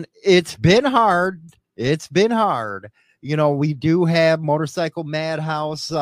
it's been hard. It's been hard. You know, we do have Motorcycle Madhouse,